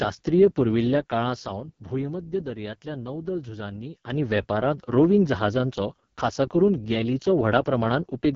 शास्त्रीय पुर्विल्ल्या काळासावन भूंयमध्य दर्यांतल्या नौदल झुजांनी आनी वेपारांत रोविंग जहाजांचो, खासा करून गॅलीचो व्हडा प्रमाणांत उपेग